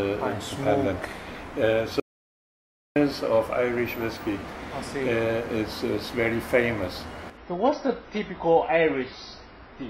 dependent. Uh, so smoothness of Irish whiskey is, is very famous. So what's the typical Irish